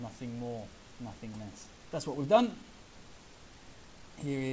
Nothing more, nothing less. So that's what we've done. Here